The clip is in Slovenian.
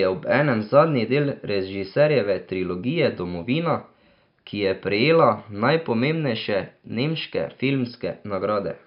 je obenem zadnji del režiserjeve trilogije Domovina, ki je prejela najpomembnejše nemške filmske nagrade.